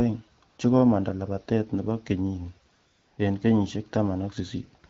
aeng che komanda lapatet nebo kenyini eng kenyisiek taman ak sisit